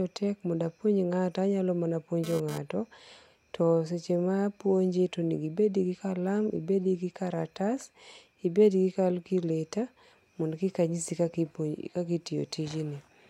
otek mondo apuonj ng'ato. Anyalo mana puonjo ng'ata. To seche ma apuonji onego ibed gi kalam, ibed gi kalatas, ibed gi calculator mondo koka anyisi kaka itiyo tijno.